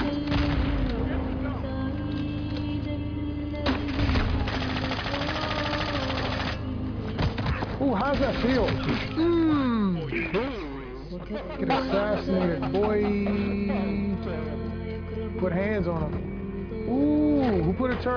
Ooh, how's that feel? Mmm. Get assassinated, boy. Put hands on him. Ooh, who put a turret